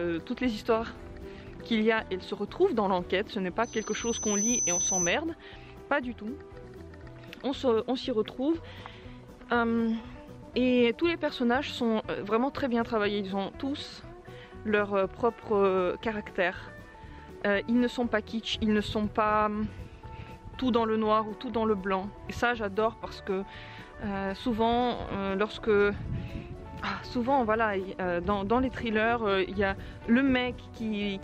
toutes les histoires qu'il y a, elles se retrouvent dans l'enquête. Ce n'est pas quelque chose qu'on lit et on s'emmerde. Pas du tout on s'y retrouve. Euh, et tous les personnages sont euh, vraiment très bien travaillés, ils ont tous leur euh, propre caractère. ils ne sont pas kitsch, ils ne sont pas hum, tout dans le noir ou tout dans le blanc. Et ça j'adore parce que souvent lorsque ah, souvent, voilà, euh, dans, les thrillers, euh, il y a le mec qui,